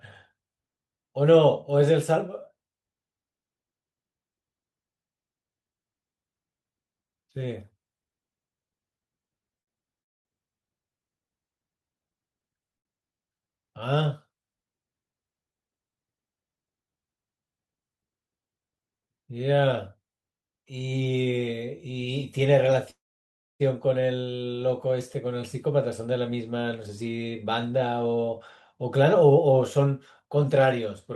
¿O no? ¿O es el salvo? Sí. Ah, ya. Y, y tiene relación con el loco este, con el psicópata, son de la misma, no sé si banda o, o clan, o, o son contrarios, porque